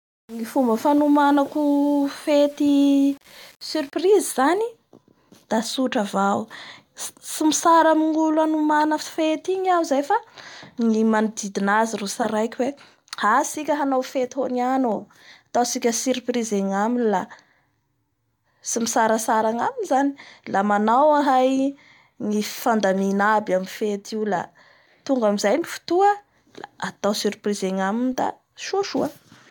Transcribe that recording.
Ny fomba fanomanako fety surprise zany da tsotra avao tsy mitsara min'ny olo anomana fety igny iaho zay fa ny manodidina azy ro tsaraiko hoe a tsika hao fety ho an'ny ano oo, ataotsika surprise aganaminy la tsy mitsartsara agnaminy zany a manaoa anay ny fifandamina aby fety io la tonga amizay ny fotoa da atao surprise agnaminy la sosoa.